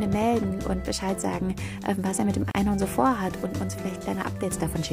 melden und Bescheid sagen, ähm, was er mit dem Einhorn so vorhat und uns vielleicht kleine Updates davon